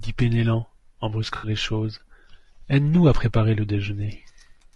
dit Penellan, en brusquant les choses, aide-nous à préparer le déjeuner.